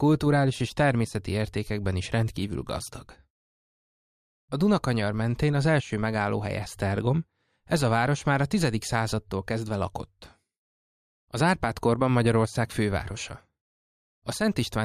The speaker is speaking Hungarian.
kulturális és természeti értékekben is rendkívül gazdag. A Dunakanyar mentén az első megállóhely Esztergom, ez a város már a 10. századtól kezdve lakott. Az Árpád-korban Magyarország fővárosa. A Szent István